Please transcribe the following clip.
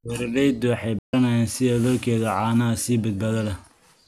Beeraleydu waxay baranayaan sida loo kaydiyo caanaha si badbaado leh.